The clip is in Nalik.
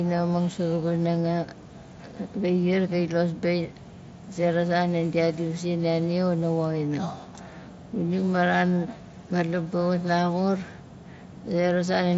inaxamang surugu nanga gai ziar gai los be a zera zan nandia di ya nia wana woxinang xuning ma ran ga laba wat laxur a zera zan